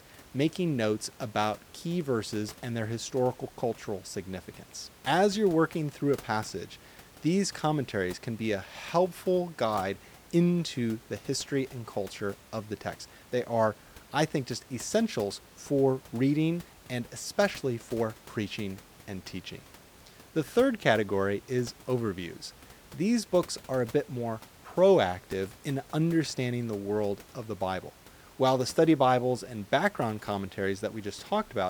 making notes about key verses and their historical cultural significance. As you're working through a passage, these commentaries can be a helpful guide into the history and culture of the text. They are, I think, just essentials for reading and especially for preaching and teaching. The third category is overviews. These books are a bit more proactive in understanding the world of the Bible. While the study Bibles and background commentaries that we just talked about,